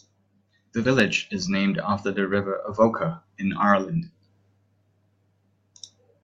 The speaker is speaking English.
The village is named after the River Avoca, in Ireland.